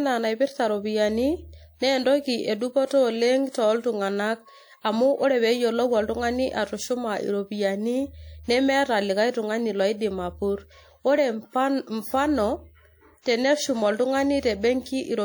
naipirta ropiyiani naa entoki e dupoto oleng too iltung`anak. Amu ore pee eyiolou oltung`ani atushuma iropiyiani nemeeta likae tung`ani oidim apurr. Ore mfano teneshum oltung`ani te benki